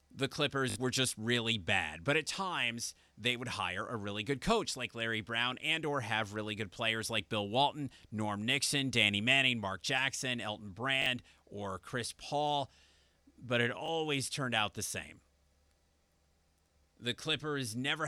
the Clippers were just really bad, but at times they would hire a really good coach like Larry Brown and or have really good players like Bill Walton, Norm Nixon, Danny Manning, Mark Jackson, Elton Brand, or Chris Paul, but it always turned out the same the Clippers never